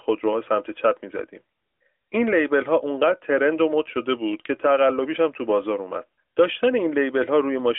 خودروها سمت چپ زدیم. این لیبل ها اونقدر ترند و مد شده بود که تقلبیش هم تو بازار اومد. داشتن این لیبل ها روی ماشین